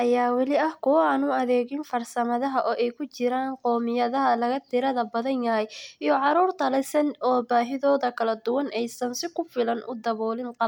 ayaa weli ah kuwo aan u adeegin farsamadan, oo ay ku jiraan qowmiyadaha laga tirada badan yahay iyo carruurta leh SEND oo baahidooda kala duwan aysan si ku filan u daboolin